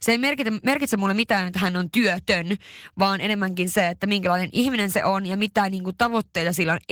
se ei merkitse, merkitse mulle mitään, että hän on työtön, vaan enemmänkin se, että minkälainen ihminen se on ja mitä niin kuin, tavoitteita sillä on